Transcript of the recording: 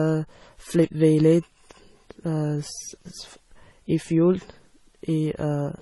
frivillig s isf i fjor i